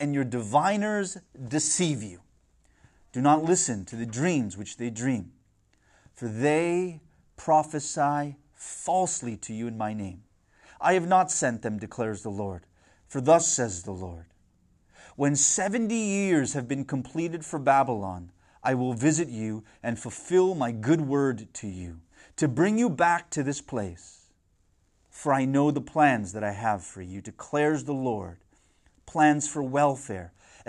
and your diviners deceive you. Do not listen to the dreams which they dream, for they prophesy falsely to you in my name. I have not sent them, declares the Lord. For thus says the Lord When 70 years have been completed for Babylon, I will visit you and fulfill my good word to you, to bring you back to this place. For I know the plans that I have for you, declares the Lord plans for welfare